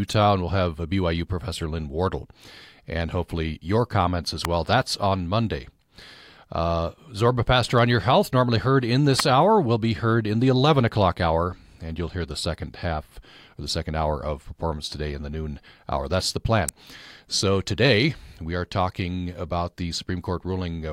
Utah. And we'll have a uh, BYU professor Lynn Wardle. And hopefully your comments as well. That's on Monday. Uh, Zorba Paster on Your Health, normally heard in this hour, will be heard in the 11 o'clock hour, and you'll hear the second half or the second hour of performance today in the noon hour. That's the plan. So today we are talking about the Supreme Court ruling uh,